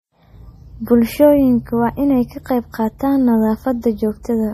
Bulshooyinka waa in ay ka qayb qaataan nadaafadda joogtada ah.